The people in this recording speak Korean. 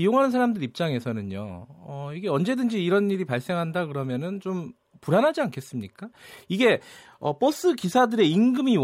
이용하는 사람들 입장에서는요, 어, 이게 언제든지 이런 일이 발생한다 그러면은 좀 불안하지 않겠습니까? 이게 어, 버스 기사들의 임금이